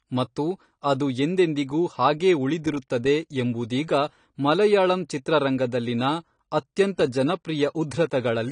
ಮತ್ತು ಅದು ಎಂದೆಂದಿಗೂ ಹಾಗೇ ಉಳಿದಿರುತ್ತದೆ ಎಂಬುದೀಗ ಮಲೆಯಾಳಂ ಚಿತ್ರರಂಗದಲ್ಲಿನ ಅತ್ಯಂತ ಜನಪ್ರಿಯ ಉದ್ಧೃತಗಳಲ್ಲಿ